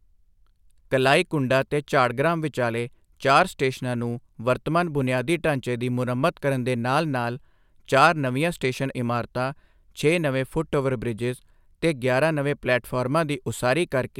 ਕਲਾਈਕੁੰਡਾ ਤੇ ਝਾੜਗ੍ਰਾਮ ਵਿਚਾਲੇ ਚਾਰ ਸਟੇਸ਼ਨਾਂ ਨੂੰ ਵਰਤਮਾਨ ਬੁਨਿਆਦੀ ਢਾਂਚੇ ਦੀ ਮੁਰੰਮਤ ਕਰਨ ਦੇ ਨਾਲ ਨਾਲ ਚਾਰ ਨਵੀਆਂ ਸਟੇਸ਼ਨ ਇਮਾਰਤਾਂ, ਛੇ ਨਵੇਂ ਫ਼ੁੱਟ ਓਵਰ ਬ੍ਰਿਜਸ ਤੇ ਗਿਆਰਾਂ ਨਵੇਂ ਪਲੈਟਫ਼ਾਰਮਾਂ ਦੀ ਉਸਾਰੀ ਕਰ